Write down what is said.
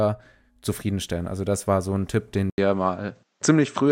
zufriedenstellen. Also das war so ein Tipp, den wir mal ziemlich früh